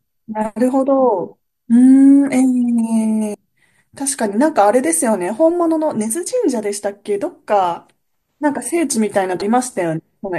なるほど。うーん、えー、確かになんかあれですよね。本物の根津神社でしたっけどっか、なんか聖地みたいなとりましたよね。この